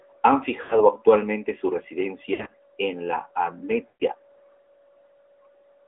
han fijado actualmente su residencia en La Ametlla.